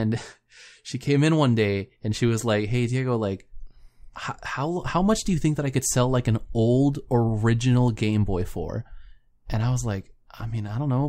she came in one day and she was like, "Hey Diego, like, how how, how much do you think that I could sell like an old original Game Boy for?" And I was like, "I mean, I don't know,